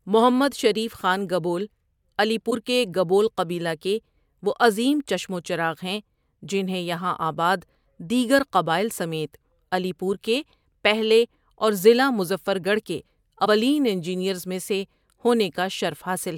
محمد Sharif Khan Gabol, Alipur کے گبول قبیلہ کے وہ عظیم چشم و چراغ ہیں جنھیں یہاں آباد دیگر قبائل سمیت علی پور کے پہلے اور ضلع مظفر گڑھ کے اوّلین انجینئرز میں سے ہونے کا شرف حاصل